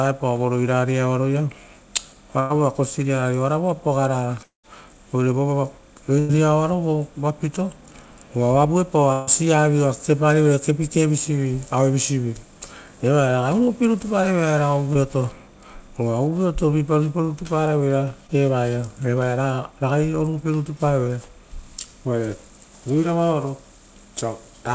ra epao vo rera vo roira riaroia oaravua kosiriarari oaravua pogarava. Oire vova oira riao roia vo vapito uva oavuepao asiavi oa kekeparivere kepike visivi aue visivi. Eva oaia ragai oruopie rutu pareveira era ovuveoto. Uva ovuveoto vipa ruipa rutu paraveira eva ia, eva iaragai oruopie rutu pareveira. Oire roiravaro ra